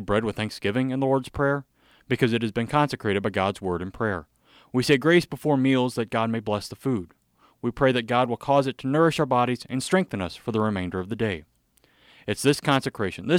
bread with thanksgiving in the Lord's Prayer? Because it has been consecrated by God's word and prayer. We say grace before meals that God may bless the food. We pray that God will cause it to nourish our bodies and strengthen us for the remainder of the day. It's this consecration, this